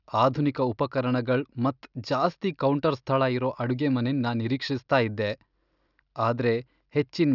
ಆಧುನಿಕ ಉಪಕರಣಗಳ್ ಮತ್ ಜಾಸ್ತಿ ಕೌಂಟರ್ ಸ್ಥಳ ಇರೋ ಅಡುಗೆಮನೆನ್ ನಾನ್ ನಿರೀಕ್ಷಿಸ್ತ ಇದ್ದೆ, ಆದ್ರೆ ಹೆಚ್ಚಿನ್